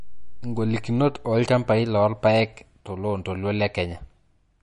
ingolikinot oolchampai loolpaek to loontoluo Le Kenya